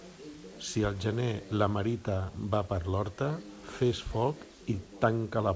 Si al gener, la merita va per l'horta, fes foc i tanca la